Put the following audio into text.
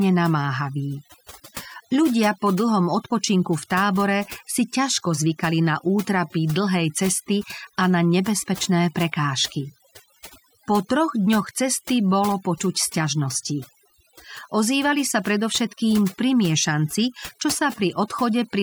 namáhavý. Ľudia po dlhom odpočinku v tábore si ťažko zvykali na útrapy dlhej cesty a na nebezpečné prekážky. Po troch dňoch cesty bolo počuť sťažnosti. Ozývali sa predovšetkým primiešanci, čo sa pri odchode